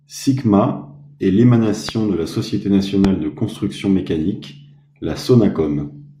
Cycma est l'émanation de la Société nationale de constructions mécaniques, la Sonacome.